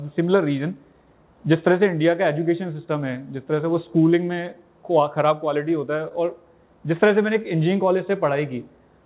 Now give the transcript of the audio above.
similar reason. जिस तरह से इंडिया का एजुकेशन सिस्टम है जिस तरह से वो स्कूलिंग में ख़राब क्वालिटी होता है और जिस तरह से मैंने एक इंजीनियरिंग कॉलेज से पढ़ाई की